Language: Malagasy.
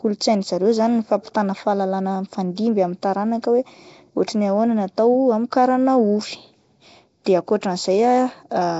kolotsain'ny zareo izany ny fampitana fahalalana mifandimby amin'ny taranaka hoe ohatry ny ahoana no atao hamokarana ovy, de akoatran'izay ah